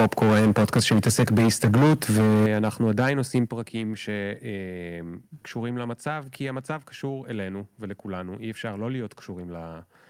פופקורן, פודקאסט שמתעסק בהסתגלות, ואנחנו עדיין עושים פרקים שקשורים אה, למצב, כי המצב קשור אלינו ולכולנו, אי אפשר לא להיות קשורים למה